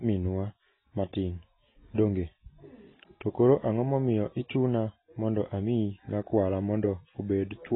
nyaminwa matin, donge? To koro, ang'o momiyo ichuna mondo amiyi nyakwara mondo obed